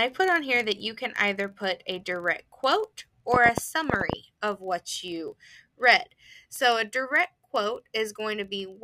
I put on here that you can either put a direct quote or a summary of what you read. So a direct quote is going to be